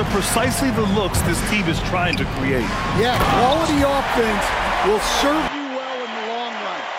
are precisely the looks this team is trying to create. Yeah, quality offense will serve you well in the long run.